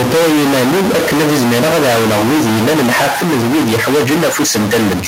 lutu i yiman-iw akken ad izmireɣ ad ɛiwneɣ wid yellan nḥafen d wid yeḥwaǧen afus n tallelt.